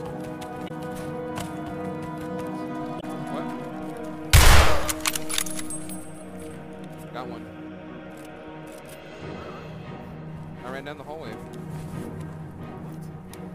Got one. I ran down the hallway.